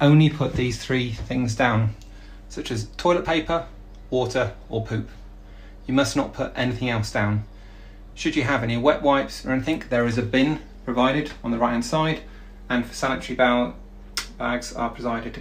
only put these three things down, such as toilet paper, water or poop. You must not put anything else down. Should you have any wet wipes or anything, there is a bin provided on the right hand side and for sanitary bowel bags are presided